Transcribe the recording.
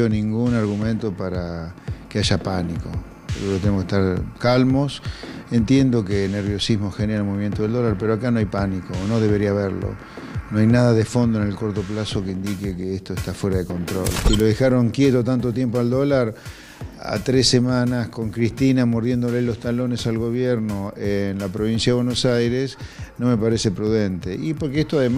ningún argumento para que haya pánico. Creo tenemos que estar calmos. Entiendo que nerviosismo genera el movimiento del dólar, pero acá no hay pánico, no debería haberlo. No hay nada de fondo en el corto plazo que indique que esto está fuera de control. Si lo dejaron quieto tanto tiempo al dólar, a tres semanas con Cristina mordiéndole los talones al gobierno en la provincia de Buenos Aires, no me parece prudente. Y porque esto